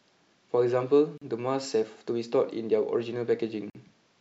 for example the masks have to be stored in their original packaging